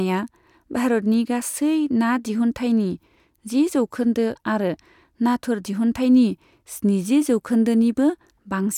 भारतनि गासै ना दिहुनथायनि जि जौखोन्दो आरो नाथुर दिहुनथायनि स्निजि जौखोन्दोनिबो बांसिन